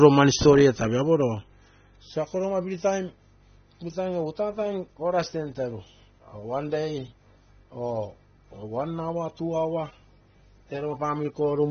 story etapio, so ako roga free time, egu tee time korasi tenferu. one day or one hour two hour tee rosommoa family korummo